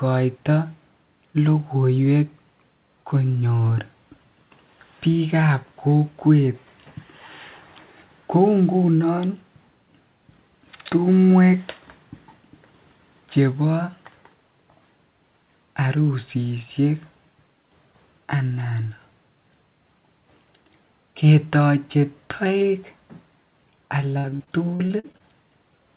kikoito lokoiwek konyor biikab kokwet kouu ngunon tumwek chebo arusisiek anan ketoche toek alak tukul